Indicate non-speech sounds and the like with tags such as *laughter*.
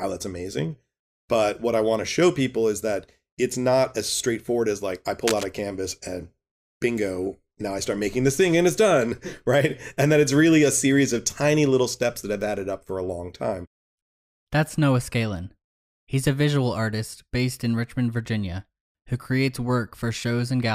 that's amazing," but what I want to show people is that it's not as straightforward as like I pull out a canvas and bingo, now I start making this thing and it's done, *laughs* right? And that it's really a series of tiny little steps that have added up for a long time. That's Noah Scalin. He's a visual artist based in Richmond, Virginia, who creates work for shows and